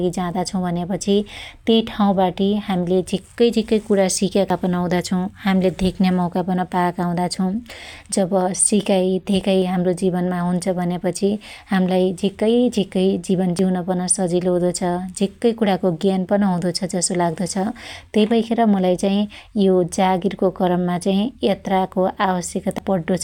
लागि जादा छौ भन्यापछी त्यइ ठाँउबाटी हामीले झिक्कै झिक्कै कुणा सिक्याका पन हुदा छौ । हाम्ले धेक्न्या मौका पन पायाका हुदा छौ । जब सिकाई धेकाइ हाम्रो जिवनमा हुन्छ भन्यापछि हाम्लाई झिक्कै झिक्कै जिवन जिउन पन सजिलो हुदो छ । झिक्कै कुणाको ज्ञान पन हुदो छ जसो लाग्दो छ । त्यै भैखेर मलाई चाइ यो जागीरको क्रममा चाइ यात्राको आवश्यकता पड्डो